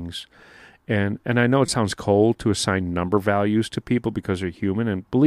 things. And, and I know it sounds cold to assign number values to people because they're human. And believe